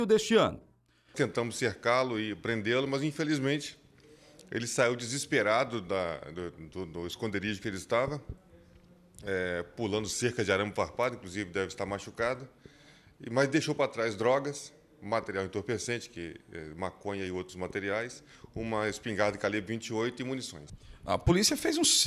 deste ano. Tentamos cercá-lo e prendê-lo, mas infelizmente ele saiu desesperado da, do, do, do, esconderijo que ele estava, é, pulando cerca de arame farpado, inclusive deve estar machucado, mas deixou para trás drogas, material entorpecente, que é maconha e outros materiais, uma espingarda calibre 28 e munições. A polícia fez um